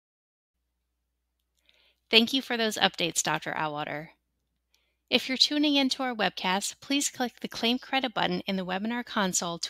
Thank you for those updates, Dr. Auwaerter. If you're tuning into our webcast, please click the Claim Credit button in the webinar console to